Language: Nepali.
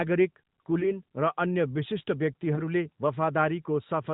नागरिक, कुलीन र अन्य विशिष्ट व्यक्तिहरूले वफादारीको शपथ